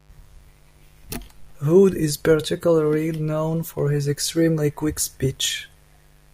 Houde is particularly known for his extremely quick speech.